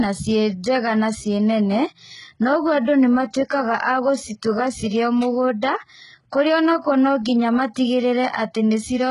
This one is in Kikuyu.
na ciĩ njega na ciĩ nene. Na ũguo andũ nĩ matuĩkaga agũcituga cirĩ o mũgũnda, kũrĩa nakuo no nginya matigĩrĩre nĩ ciona